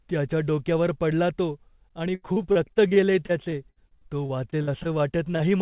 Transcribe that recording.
त्याच्या डोक्यावर पडला तो आणि खूप रक्त गेलेय त्याचे. तो वाचेल असं वाटत नाही